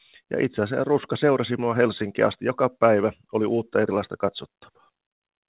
ja itse asiassa Ruska seurasi minua Helsinki asti joka päivä, oli uutta erilaista katsottavaa.